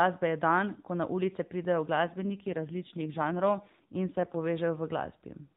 glasbe je dan, ko na ulice pridejo glasbeniki različnih žanrov in se povežejo v glasbi.